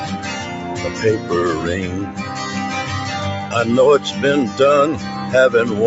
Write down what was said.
a paper ring. I know it's been done having